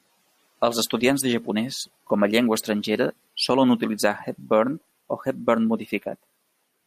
Els estudiants de japonès com a llengua estrangera solen utilitzar Hepburn o Hepburn modificat.